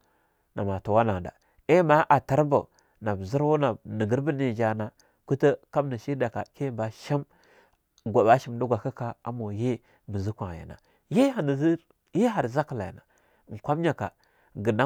nama tuwa nada, ein ma atirba nab zirwa nam nigib ni ja'a na kuta kamna shi daka kii ba shim gwa bah shimde gwaka a mu ye maze kwayina. Ye hana zir, Ye har zakile nah eing kwamuyaka